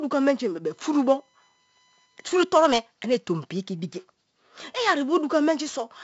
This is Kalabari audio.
duga menji bebe turubo turu toru me ane tomi piki ke idigiai i ribo duga menji so